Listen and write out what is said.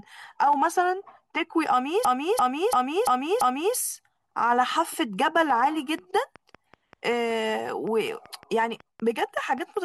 او مثلا تكوي قميص على حافة جبل عالي جدا آه ويعني بجد حاجات